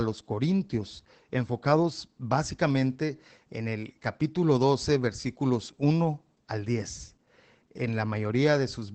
los Corintios, enfocados básicamente en el capítulo 12, versículos 1 al 10. En la mayoría de sus